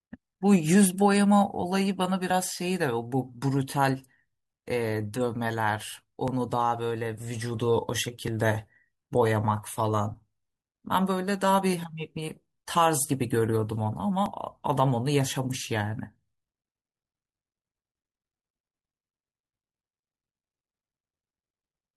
Bu yüz boyama olayı bana biraz şeyi de o bu brutal e, dövmeler, onu daha böyle vücudu o şekilde boyamak falan. Ben böyle daha bir hani bir tarz gibi görüyordum onu ama adam onu yaşamış yani.